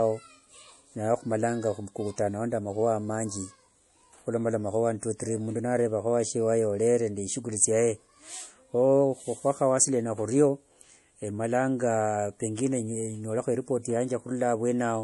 ao nakhumalanga khukutana nde makhuwa manji khulomalomakho one two three, mundu narevakho washie wayorere nde tsishuguli thiaye kho khwakhawasiliana khurio, emalanga pengine nyolekho iripoti yange khurula avuene awo